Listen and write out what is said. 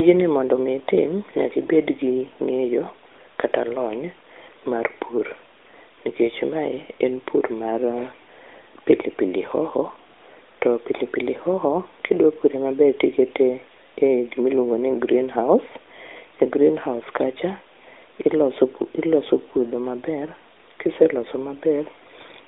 Tijni mondo omi itim nyaka ibed gi ngeyo kata lony mar pur. Nikech mae en pur mar cs]pilipili hoho to pilipili hoho kidwa pure maber to ikete e kuma iluongo ni cs]greenhouse to e greenhouse kacha, iloso puodho maber, kiseloso maber